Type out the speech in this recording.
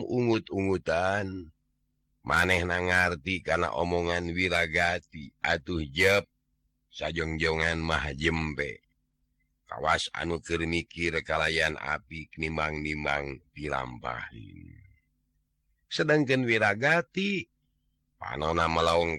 ungut-unguutan maneh na ngati kana omongan wirragati atuh jeb sajongjongan ma jembe Kas anuker ni ki rekalayanpik nimang-nimang tiambahi sedangken wirragati, Quran Panona melaungkana